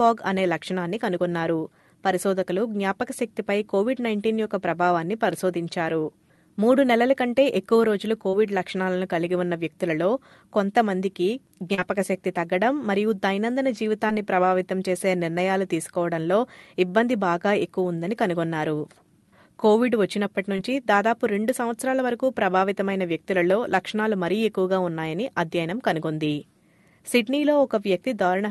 fog అనే లక్షణాన్ని కనుగొన్నారు పరిశోధకులు జ్ఞాపక శక్తిపై కోవిడ్ నైన్టీన్ యొక్క ప్రభావాన్ని పరిశోధించారు మూడు నెలల కంటే ఎక్కువ రోజులు కోవిడ్ లక్షణాలను కలిగి ఉన్న వ్యక్తులలో కొంతమందికి జ్ఞాపకశక్తి తగ్గడం మరియు దైనందిన జీవితాన్ని ప్రభావితం చేసే నిర్ణయాలు తీసుకోవడంలో ఇబ్బంది బాగా ఎక్కువ ఉందని కనుగొన్నారు కోవిడ్ వచ్చినప్పటి నుంచి దాదాపు రెండు సంవత్సరాల వరకు ప్రభావితమైన వ్యక్తులలో లక్షణాలు మరీ ఎక్కువగా ఉన్నాయని అధ్యయనం కనుగొంది సిడ్నీలో ఒక వ్యక్తి దారుణ